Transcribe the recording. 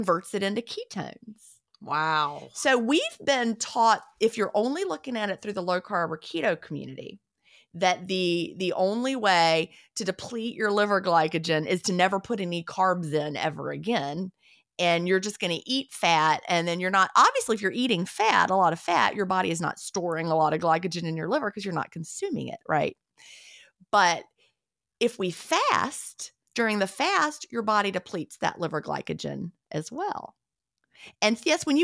converts it into ketones. Wow. So we've been taught if you're only looking at it through the low carb or keto community, that the the only way to deplete your liver glycogen is to never put any carbs in ever again and you're just going to eat fat and then you're not obviously if you're eating fat a lot of fat your body is not storing a lot of glycogen in your liver because you're not consuming it right but if we fast during the fast your body depletes that liver glycogen as well and yes when you